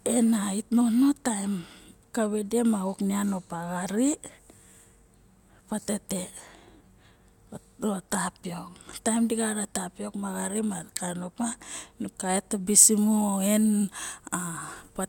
ait nono taim kave de ma lik nian opa xari ma patete o a tapiok taem di gat a tapiok ma xuri ma kaen opa kavot ta bisi mu en a